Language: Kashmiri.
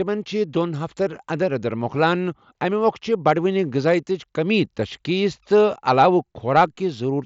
وِٹامِن چھِ دۄن ہفتن انٛدر انٛدر مۄکلان، امہِ مۄکھٕ چھےٚ بڑوٕنۍ غذٲیتٕچ کمی تشخیص تہٕ علاوٕ خۄراک کس ضرورتس